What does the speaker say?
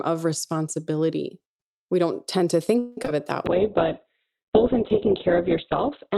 of responsibility. We don't tend to think of it that way, but both in taking care of yourself